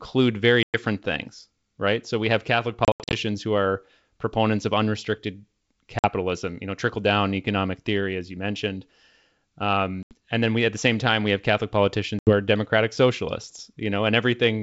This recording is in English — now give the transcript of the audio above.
conclude very different things, right? So we have Catholic politicians who are proponents of unrestricted capitalism, you know, trickle down economic theory, as you mentioned. Um, and then we, at the same time, we have Catholic politicians are democratic socialists, you know, and everything